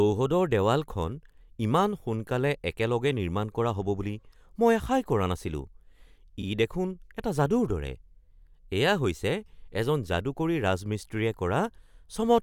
চৌহদৰ দেৱালখন ইমান সোনকালে একেলগে নিৰ্মাণ কৰা হ’ব বুলি মই আশাই কৰা নাছিলোঁ-ই দেখোন এটা যাদুৰ দৰে! এয়া হৈছে এজন যাদুকৰী ৰাজমিস্ত্ৰীয়ে কৰা